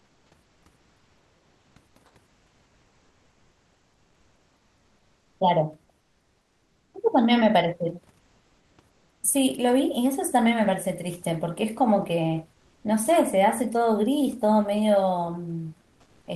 Claro, eso también me parece. Sí, lo vi y eso también me parece triste, porque es como que, no sé, se hace todo gris, todo medio mm,